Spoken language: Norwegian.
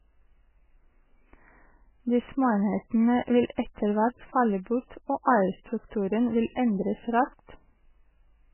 De småenhetene vil etter hvert falle bort og eierstrukturen vil endres raskt.